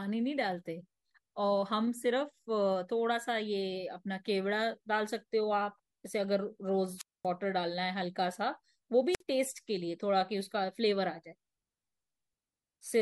पानी नहीं डालते और हम सिर्फ अ, थोड़ा सा ये अपना केवड़ा डाल सकते हो आप जैसे अगर रोज वाटर डालना है हल्का सा वो भी टेस्ट के लिए थोड़ा कि उसका फ्लेवर आ जाए